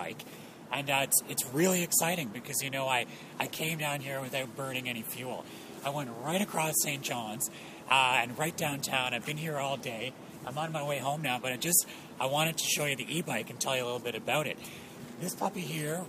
e-bike, and uh, it's it's really exciting because you know I I came down here without burning any fuel. I went right across St. John's uh, and right downtown. I've been here all day. I'm on my way home now, but I just I wanted to show you the e-bike and tell you a little bit about it. This puppy here